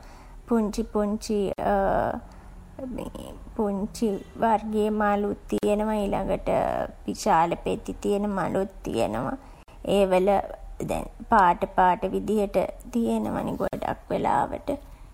පුංචි පුංචි පුංචි වර්ගයේ මලුත් තියනවා. ඊළඟට විශාල පෙති තියන මලුත් තියනවා. ඒවල දැන් පාට පාට විදිහට තියනවා නේ ගොඩක් වෙලාවට.